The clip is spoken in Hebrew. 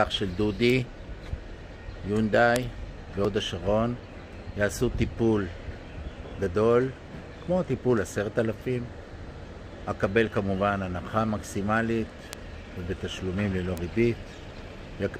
של דודי, יונדאי והוד השרון, יעשו טיפול גדול, כמו טיפול עשרת אלפים. אקבל כמובן הנחה מקסימלית ובתשלומים ללא ריבית.